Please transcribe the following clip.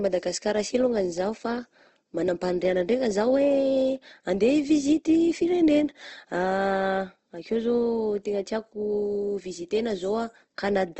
Madagasikara sy longany zao fa manam-pagniriàna ndraika zao hoe handeha hivizity firenena, akeo zao tegna tiako vizitegna zao ah Canada,